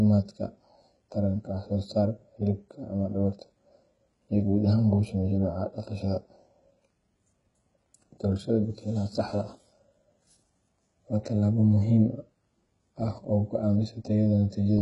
caafimaadka, taranka, wax-soo-saarka hilibka ama dhogorta, iyo guud ahaan guusha mashruuca dhaqashada. Doorashada bakaylaha saxda ah waa tallaabo muhiim ah oo go’aamisa tayada natiijada